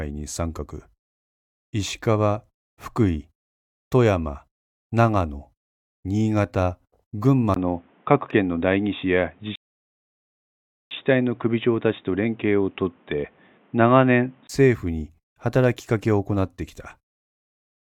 会に参画。石川、福井、富山、長野、新潟、群馬の各県の代議士や自治体の首長たちと連携をとって、長年政府に働きかけを行ってきた。